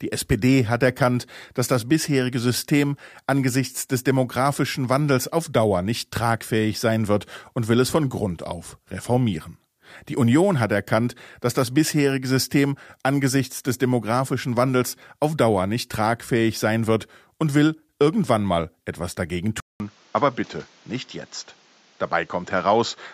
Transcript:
Die SPD hat erkannt, dass das bisherige System angesichts des demografischen Wandels auf Dauer nicht tragfähig sein wird und will es von Grund auf reformieren. Die Union hat erkannt, dass das bisherige System angesichts des demografischen Wandels auf Dauer nicht tragfähig sein wird und will irgendwann mal etwas dagegen tun, aber bitte nicht jetzt. Dabei kommt heraus,